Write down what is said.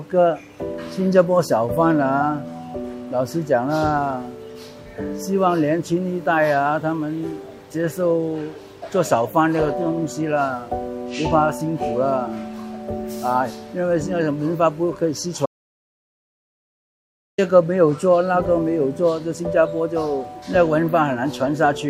锅，新加坡小贩啊，老实讲啊，希望年轻一代啊，他们接受做小贩这个东西了，不怕辛苦了。啊，因为现在是文化不可以失传这个没有做，那个没有做，这新加坡就那文化很难传下去。